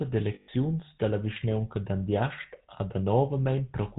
d’elecziuns dalla vischnaunca d’Andiast ha danovamein